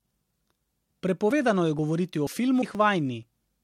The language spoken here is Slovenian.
Prepovedano je govoriti filmu nobenih vaj ni.